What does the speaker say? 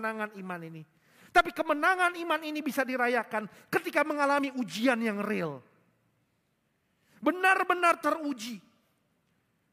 kemenangan iman ini. Tapi kemenangan iman ini bisa dirayakan ketika mengalami ujian yang real. Benar-benar teruji